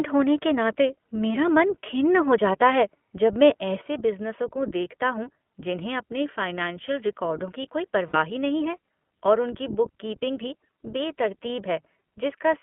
होने के नाते, मेरा मन खिन्न हो जाता है जब मैं ऐसे बिज़नेसों को देखता हूँ जिन्हें अपने फाइनेंशियल रिकॉर्डों की कोई परवाह ही नहीं है और उनकी बुककीपिंग भी बेतरतीब है जिसका